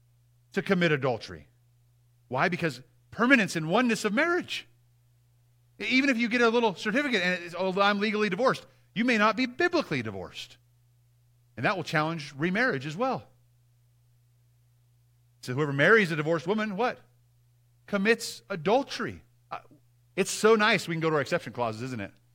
to commit adultery. Why? Because permanence and oneness of marriage. Even if you get a little certificate and it's, oh, I'm legally divorced, you may not be biblically divorced. And that will challenge remarriage as well. So whoever marries a divorced woman, what? Commits adultery. Uh, it's so nice we can go to our exception clauses, isn't it?